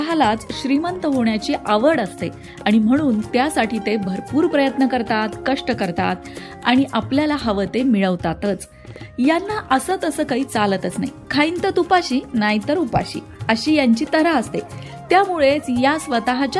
स्वतःलाच श्रीमंत होण्याची आवड असते आणि म्हणून त्यासाठी ते भरपूर प्रयत्न करतात कष्ट करतात आणि आपल्याला हवं ते मिळवतातच यांना असं तसं काही चालतच नाही खाईन तर तुपाशी नाहीतर उपाशी अशी यांची तऱ्हा असते त्यामुळेच या स्वतःच्या